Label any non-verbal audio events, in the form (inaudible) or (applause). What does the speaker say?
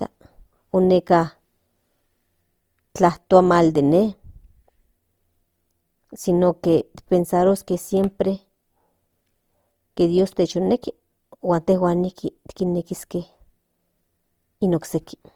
ineka tlajtoua mal de ine si no que pensaroske siempre (noise) que dios techoneki huan tejuan nijki kinekiske in okseki.